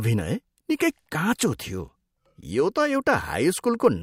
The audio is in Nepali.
अभिनय निकै काँचो थियो। यो त एउटा हाई स्कुलको